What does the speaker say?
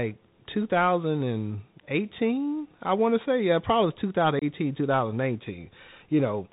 2018, I want to say. Yeah, probably 2018, 2019, you know.